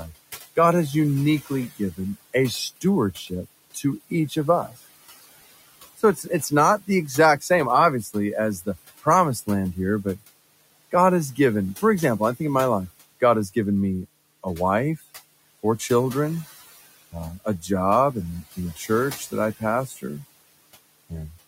life. God has uniquely given a stewardship to each of us. So it's, it's not the exact same, obviously, as the promised land here, but God has given, for example, I think in my life, God has given me a wife, four children, uh, a job in the, in the church that I pastor, and